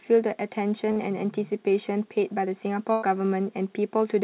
feel the attention and anticipation paid by the Singapore Government and people to the